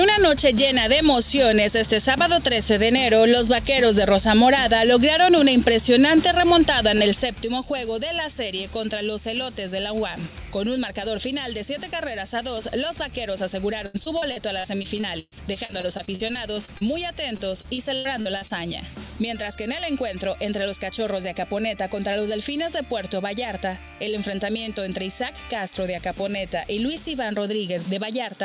una noche llena de emociones, este sábado 13 de enero, los vaqueros de Rosa Morada lograron una impresionante remontada en el séptimo juego de la serie contra los elotes de la UAM. Con un marcador final de 7 carreras a 2, los vaqueros aseguraron su boleto a las semifinales, dejando a los aficionados muy atentos y celebrando la hazaña. Mientras que en el encuentro entre los cachorros de Acaponeta contra los delfines de Puerto Vallarta, el enfrentamiento entre Isaac Castro de Acaponeta y Luis Iván Rodríguez de Vallarta